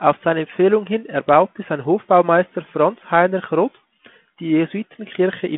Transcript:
Auf seine Empfehlung hin erbaute sein Hofbaumeister Franz Heinrich Roth die Jesuitenkirche in